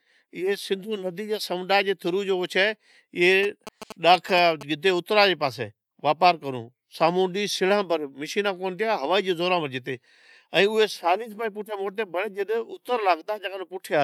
ایئے سندھو ندی ائیں سمندران جے تھرو جکو چھے اے اتر واڑے پاسے واپار کرو سامونڈی سنڑیہہ بھر اتر لاگتا جکاں ناں پٹھیا